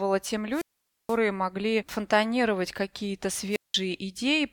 тем могли фонтанировать какие-то свежие идеи,